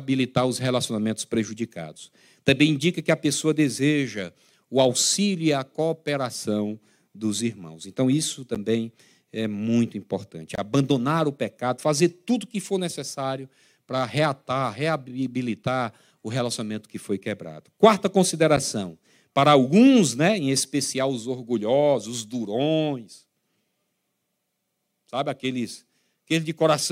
os relacionamentos prejudicados. Também indica que a pessoa deseja o auxílio e a cooperação dos irmãos. Então, isso também é muito importante. Abandonar o pecado, fazer tudo o que for necessário para reatar, reabilitar o relacionamento que foi quebrado. Quarta consideração para alguns, né, em especial os orgulhosos, os durões, sabe aqueles, aqueles de coração